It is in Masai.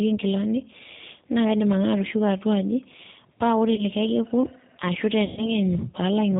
nkilani, na kaidim ake atushuko atua aji, pa ore likae kekun, ashu tenekenyu, palo aing'oru